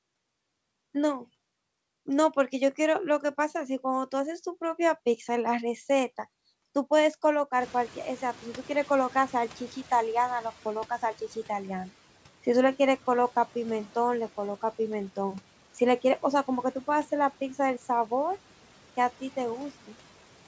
no, no, porque yo quiero, lo que pasa es que cuando tú haces tu propia pizza, en la receta, tú puedes colocar cualquier, exacto, si tú quieres colocar salchicha italiana, lo colocas salchicha italiana. Si tú le quieres colocar pimentón, le coloca pimentón. Si le quieres, o sea, como que tú puedes hacer la pizza del sabor que a ti te guste.